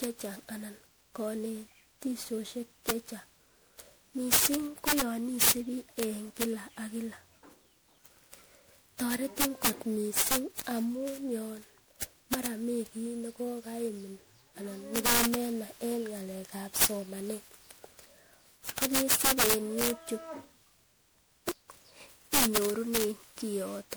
che chang anan konetishosiek che chang, mising koyon isibi en kila ak kila. Toretin kot mising amun yon mara mi kiy nekokaimin anan ne komenai en ng'alekab somanet ak isib en youtube inyorunen kiiyoto.